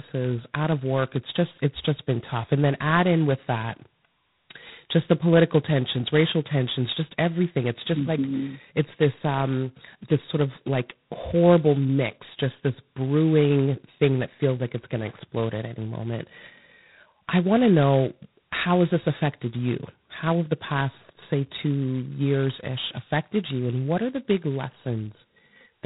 businesses, out of work. It's just, it's just been tough. And then add in with that just the political tensions, racial tensions, just everything. It's just mm-hmm. like it's this um this sort of like horrible mix, just this brewing thing that feels like it's going to explode at any moment. I want to know how has this affected you? How have the past, say, two years ish affected you? And what are the big lessons